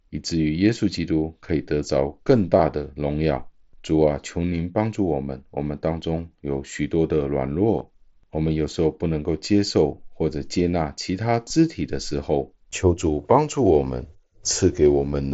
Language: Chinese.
以至于耶稣基督可以得着更大的荣耀？主啊，求您帮助我们。我们当中有许多的软弱，我们有时候不能够接受或者接纳其他肢体的时候，求主帮助我们。赐给我们